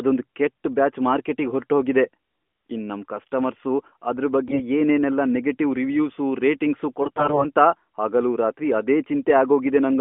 ಅದೊಂದ್ ಕೆಟ್ ಬ್ಯಾಚ್ ಮಾರ್ಕೆಟಿಗ್ ಹೊರ್ಟೋಗಿದೆ, ಇನ್ನ್ ನಮ್ ಕಸ್ಟಮರ್ಸು ಅದ್ರ್ ಬಗ್ಗೆ ಏನೇನೆಲ್ಲ ನೆಗೆಟಿವ್ ರಿವ್ಯೂಸು, ರೇಟಿಂಗ್ಸು ಕೊಡ್ತಾರೋ ಅಂತ ಹಗಲೂರಾತ್ರಿ ಅದೇ ಚಿಂತೆ ಆಗೋಗಿದೆ